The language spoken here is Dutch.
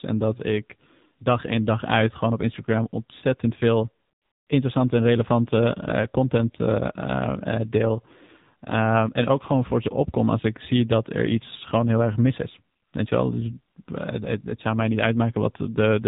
en dat ik dag in dag uit gewoon op Instagram ontzettend veel interessante en relevante eh, content deel. Ehm, en ook gewoon voor ze opkom als ik zie dat er iets gewoon heel erg mis is. Weet je wel? Dus eh, het, zou mij niet uitmaken wat de,